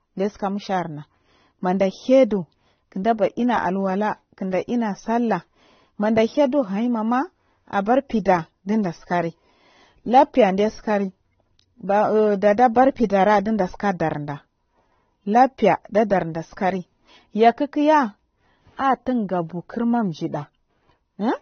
medahy ɗu huyi memsa abarfin ɗa lefe ɗditsiri cum ɗa aberhds ann aɗarɗa tsiliri yakikya atimduga bukur majida ath